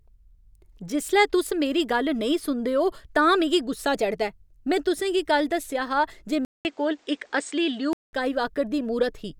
जिसलै तुस मेरी गल्ल नेईं सुनदे ओ तां मिगी गुस्सा चढ़दा ऐ। में तुसें गी कल्ल दस्सेआ हा जे मेरे कोल इक असली ल्यूक स्काईवाकर दी मूरत ही।